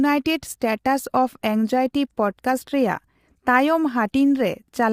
United States of Anxiety podcast ᱨᱮᱭᱟᱜ ᱛᱟᱭᱚᱢ ᱦᱟᱹᱴᱤᱧ ᱨᱮ ᱪᱟᱞᱟᱜ